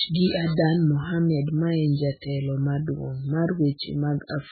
gi Adan Mohamed ma en jatelo maduong` mar weche mag